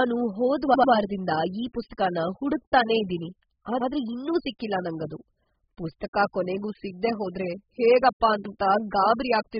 ನಾನು ಹೋದ್ವಾರ್‌ದಿಂದ ಈ ಪುಸ್ತಕನ ಹುಡುಕ್ತಾನೇ ಇದೀನಿ ಆದ್ರೆ ಇನ್ನೂ ಸಿಕ್ಕಿಲ್ಲ ನಂಗದು. ಪುಸ್ತಕ ಕೊನೆಗೂ ಸಿಗ್ದೇ ಹೋದ್ರೆ ಹೇಗಪ್ಪಾ ಅಂತ ಗಾಬ್ರಿ ಆಗ್ತಿದೆ